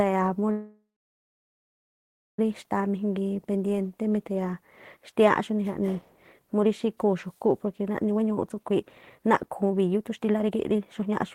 mi̱tha̱ya̱a murí xtaa mijngii pedienté mithia̱a xtiááꞌ xúnii jaꞌnii murí xíkhuu̱n xíkhuu̱n xu̱kúꞌ porque naꞌni wéñuu tsúꞌkui̱i̱ꞌ, nakhu̱un bi̱yú tsú xtílá rigíꞌ rí xuajñaꞌxu̱